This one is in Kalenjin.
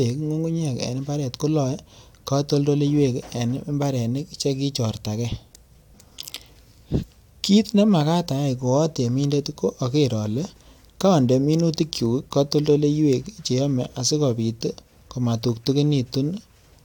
beek ng'ung'unyek en mbarenyun kolae katoltoleiwek en mbarenik che kichortage. Kit nemagaat ayae koatemindet ko ager ale konde mintuik kyuk katoltoleiywek che yome asikobit komatutekinitu